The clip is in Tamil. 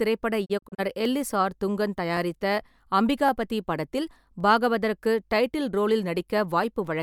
திரைப்பட இயக்குனர் எல்லிஸ் ஆர். துங்கன் தயாரித்த அம்பிகாபதி படத்தில் பாகவதருக்கு டைட்டில் ரோலில் நடிக்க வாய்ப்பு